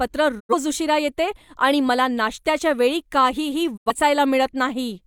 रोज उशिरा येते आणि मला नाश्त्याच्या वेळी काहीही वाचायला मिळत नाही.